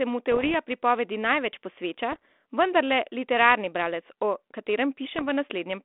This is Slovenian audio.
se mu teorija pripovedi največ posveča, vendarle literarni bralec, o katerem pišem v naslednjem